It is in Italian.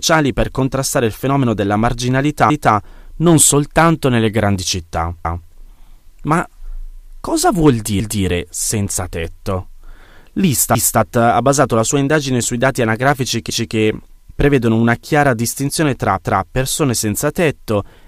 sociali per contrastare il fenomeno della marginalità non soltanto nelle grandi città. Ma cosa vuol dire senza tetto? L'Istat ha basato la sua indagine sui dati anagrafici che prevedono una chiara distinzione tra persone senza tetto